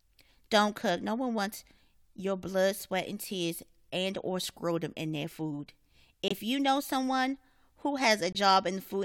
don't cook. No one wants your blood, sweat, and tears and or scrotum in their food. If you know someone who has a job in the food